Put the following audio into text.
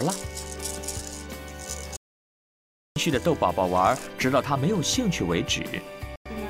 了。续的逗宝宝玩，直到他没有兴趣为止。